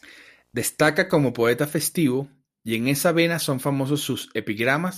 Destaca como poeta festivo, y en esa vena son famosos sus "Epigramas"